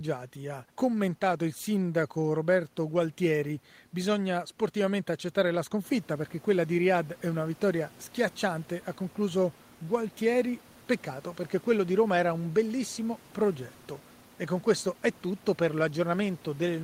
amareggiati Parati ha commentato il sindaco Roberto Gualtieri, bisogna sportivamente accettare la sconfitta perché quella di Riyadh è una vittoria schiacciante, ha concluso Gualtieri. Peccato perché quello di Roma era un bellissimo progetto. E con questo è tutto per l'aggiornamento delle